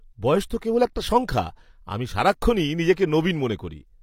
বয়স তো কেবল একটা সংখ্যা। আমি সারাক্ষণই নিজেকে নবীন মনে করি।